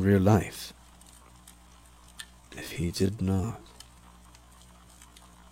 real life if he did not.